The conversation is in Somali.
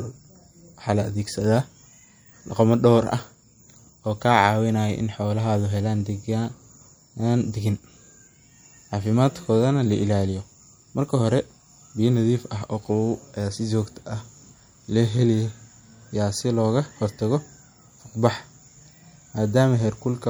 la adeegsada, cafimaadkooda la ilaaliyo, si looga hor tago, madama heer kulka